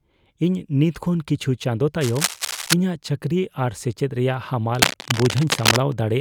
ᱤᱧ ᱱᱤᱛ ᱠᱷᱚᱱ ᱠᱤᱪᱷᱩ ᱪᱟᱸᱫᱳ ᱛᱟᱭᱚᱢ ᱤᱧᱟᱹᱜ ᱪᱟᱹᱠᱨᱤ ᱟᱨ ᱥᱮᱪᱮᱫ ᱨᱮᱭᱟᱜ ᱦᱟᱢᱟᱞ ᱵᱚᱡᱷᱟᱧ ᱥᱟᱢᱲᱟᱣ ᱫᱟᱲᱮᱭᱟᱜᱼᱟ